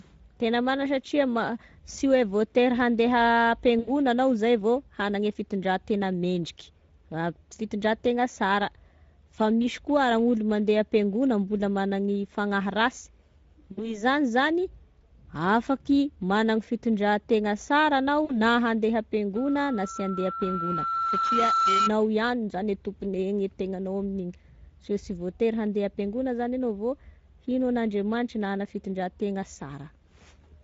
Tena marina satria ma sy hoe voatery handeha am-piangona, anao izay vao hanagne fitondrantena mendrika, a fitondran-tena sara, fa misy koa olo mandeha am-piangona mbola managny fagnahy rasy, izany zany afaky managny fitondran-tena sara agnao na handeha am-piangona na sy handeha am-piangona, satria enao ihany zany e tompone gne tenanao amin'iny fa sy voatery handeha am-piangona zany enao vao hino an'Andriamanitra na hana fitondran-tena sara.